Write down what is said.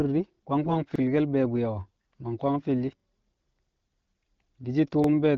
di̱ kwang kwang fi̱lke̱l be̱e̱ bwi̱ye̱ o̱? Ma nkwang fi̱l shi̱. Di̱shi̱ tu̱u̱